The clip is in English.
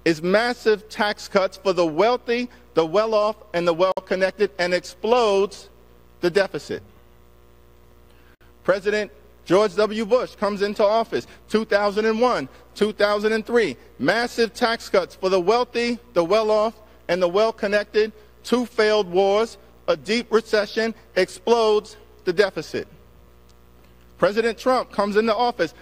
is massive tax cuts for the wealthy, the well off, and the well connected, and explodes the deficit. President George W. Bush comes into office 2001, 2003. Massive tax cuts for the wealthy, the well off, and the well connected, two failed wars, a deep recession explodes the deficit. President Trump comes into office.